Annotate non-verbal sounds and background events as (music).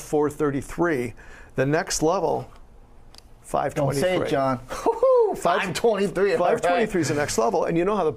433, the next level don't say it, John. (laughs) 523. 523 is the next level. And you know how the